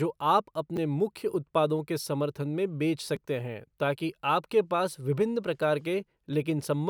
जो आप अपने मुख्य उत्पादों के समर्थन में बेच सकते हैं ताकि आपके पास विभिन्न प्रकार के, लेकिन